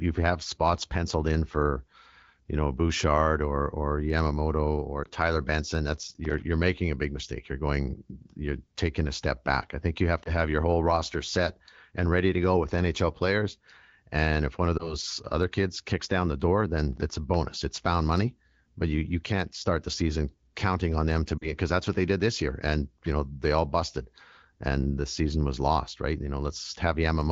you have spots penciled in for you know, Bouchard or or Yamamoto or Tyler Benson, that's you're you're making a big mistake. You're going you're taking a step back. I think you have have your whole roster set and ready to go with NHL players. And if one of those other kids kicks down the door, then it's a bonus. It's found money, but you you can't start the season counting on them to because that's what they did this year and you know, they all busted and the season was lost, right? You know, let's have Yamamoto